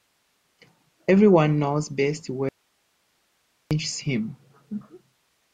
Every one knows best where pinches him.